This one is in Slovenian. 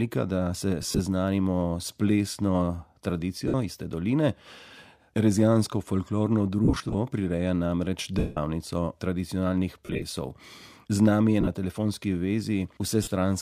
prilika da se seznanimo s plesno tradicijo iz te doline. Rezijansko folklorno društvo prireja namreč delavnico tradicionalnih plesov. Z nami je na telefonski vezi vsestranska